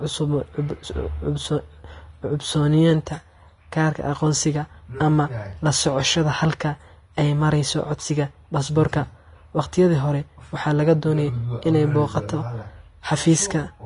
cusboonaysiinta kaarka aqoonsiga ama la socoshada halka ay marayso codsiga baasaboorka. Waqtiyadii hore, waxaa lagaa doonayay inaad booqato xafiiska